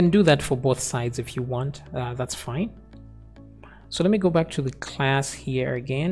do that for both sides if you want, uh, that's fine. So let me go back to the class here again